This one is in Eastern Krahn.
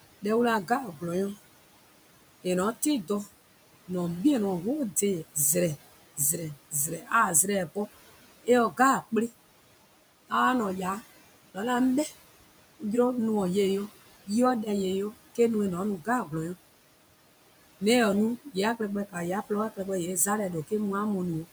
Deh an 'da-dih-a :gwlor-nyor: 'jeh, :mor :on 'ti dha, mor-: :on 'bei'-: whole day :zleh, :zleh, :zleh, :mor a taa zleh-a' po eh :se kplen 'jeh. :mor a :ne yard :on 'da 'on 'be 'yle no :yeh :daa 'o yi 'o deh :yeh :daa 'o eh-: no-eh :an no nyor 'jeh. :mor :on taa-eh no :yee' :yee' a klehkpeh :a :porluh-a klehkpeh :yee' 'mona :due' or-: mu-a no-'. :on